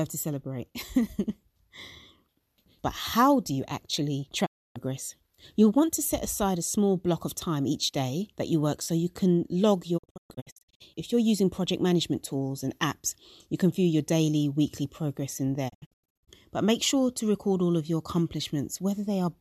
to celebrate. but how do you actually track progress? You'll want to set aside a small block of time each day that you work so you can log your progress. If you're using project management tools and apps, you can view your daily, weekly progress in there. But make sure to record all of your accomplishments, whether they are